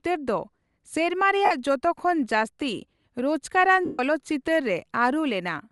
ᱫᱚ ᱥᱮᱨᱢᱟ ᱨᱮᱭᱟᱜ ᱡᱚᱛᱚ ᱠᱷᱚᱱ ᱡᱟᱹᱥᱛᱤ ᱨᱚᱡᱽᱠᱟᱨᱟᱱ ᱪᱚᱞᱚᱛ ᱪᱤᱛᱟᱹᱨ ᱨᱮ ᱟᱹᱨᱩ ᱞᱮᱱᱟ ᱾